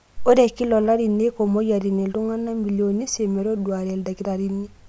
Ore kila olari, neiko moyiaritin iltung'ana milioni isiet metoduare ilkitarrini.